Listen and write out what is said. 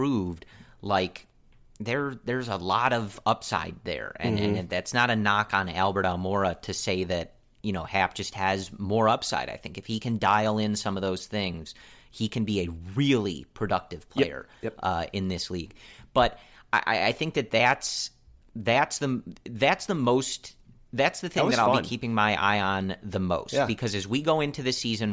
improved. Like there there's a lot of upside there, and, mm-hmm. and that's not a knock on Albert Almora to say that you know Happ just has more upside. I think if he can dial in some of those things, he can be a really productive player yep, yep. Uh, in this league. But I, I think that that's that's the that's the most that's the thing that, that I'll fun. be keeping my eye on the most yeah. because as we go into the season,